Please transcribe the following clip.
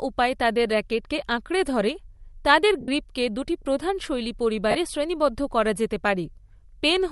উপায়ে তাদের র‍্যাকেটকে আঁকড়ে ধরে, তাদের গ্রিপকে দুটি প্রধান শৈলী পরিবারে শ্রেণীবদ্ধ করা যেতে পারে, পেনহোল্ড